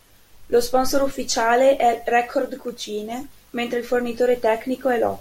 Lo sponsor ufficiale è Record Cucine, mentre il fornitore tecnico è